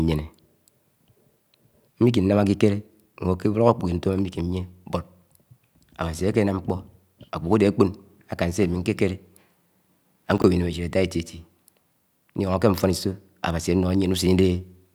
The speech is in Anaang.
nyeṉe mm̱ekem̱e inam akikere nwo ke úlo̱k akṕno̱ho̱ nkpo akekele Ámi nkó̱p ineméchit atá éti eti nlio̱no ké nfo̱niso áwasi ano̱ho yien usen ide